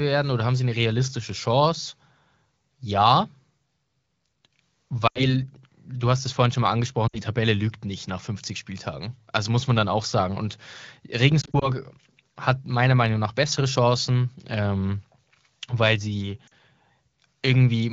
werden oder haben sie eine realistische Chance? Ja, weil du hast es vorhin schon mal angesprochen, Tabelle lügt nicht nach 50 Spieltagen. Also muss man dann auch sagen. Und Regensburg hat meiner Meinung nach bessere Chancen, ähm, weil sie irgendwie